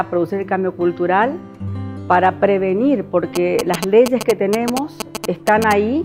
producir el cambio cultural, para prevenir, porque las leyes que tenemos están ahí